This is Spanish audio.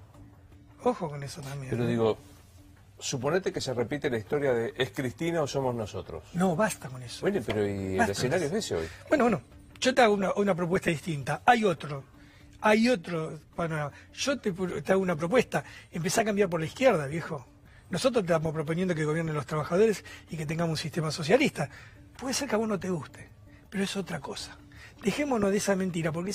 Ojo con eso también. Pero ¿eh? digo, suponete que se repite la historia de ¿es Cristina o somos nosotros? No, basta con eso. Bueno, pero ¿y el escenario es ese hoy? Bueno, bueno, yo te hago una, propuesta distinta. Hay otro. Hay otro panorama. Yo te, te hago una propuesta. Empezá a cambiar por la izquierda, viejo. Nosotros te estamos proponiendo que gobiernen los trabajadores y que tengamos un sistema socialista. Puede ser que a vos no te guste, pero es otra cosa. Dejémonos de esa mentira, porque